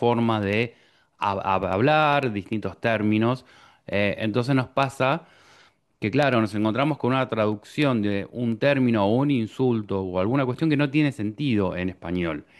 forma de hab- hab- hablar, distintos términos. Eh, entonces nos pasa que, claro, nos encontramos con una traducción de un término o un insulto o alguna cuestión que no tiene sentido en español.